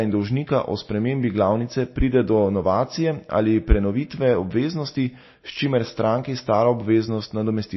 in dolžnika o spremembi glavnice pride do novacije ali prenovitve obveznosti, s čimer stranki staro obveznost nadomestita